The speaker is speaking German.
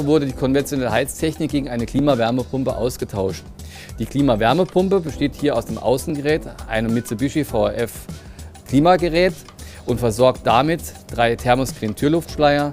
wurde die konventionelle Heiztechnik gegen eine Klimawärmepumpe ausgetauscht. Die Klimawärmepumpe besteht hier aus dem Außengerät, einem Mitsubishi VRF Klimagerät und versorgt damit drei Thermoscreen Türluftschleier,